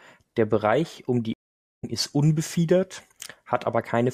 Der Bereich um die ist unbefiedert, hat aber keine